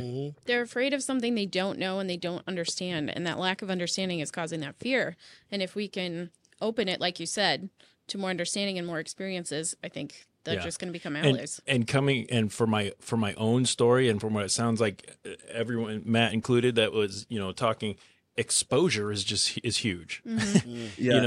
Mm-hmm. They're afraid of something they don't know and they don't understand, and that lack of understanding is causing that fear. And if we can open it, like you said, to more understanding and more experiences, I think they're yeah. just going to become outliers. And, and, coming and for my for my own story and from what it sounds like uh, everyone Matt included that was you know talking exposure is just is huge. Mm-hmm. yeah. You